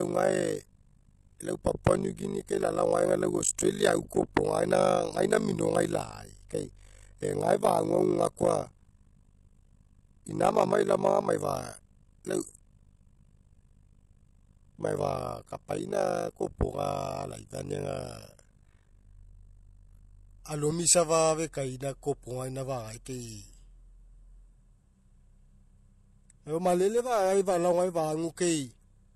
lau gae papua new guinea kai lalao gae aga lau australia au kopoga aga gaina minogai kai kai egae faguagu gakoa ina mainai iaoma aga maifa lau maifa kapaina kopoga aia ifania aga alomi safa afekaina kopoga gaina pagagai kai, lau malele fagagai falao gae fagu kai